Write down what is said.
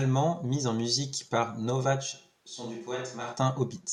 allemands mis en musique par Nauwach sont du poète Martin Opitz.